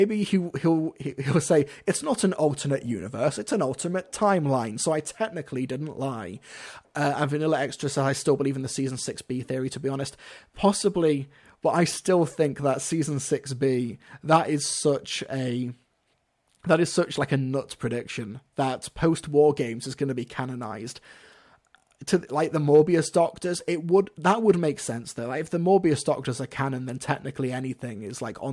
Maybe he, he'll he'll say it's not an alternate universe; it's an alternate timeline. So I technically didn't lie. Uh, and Vanilla Extra says I still believe in the season six B theory. To be honest, possibly, but I still think that season six B that is such a that is such like a nut prediction that post war games is going to be canonized to like the Morbius Doctors, it would that would make sense though. Like if the Morbius Doctors are canon, then technically anything is like on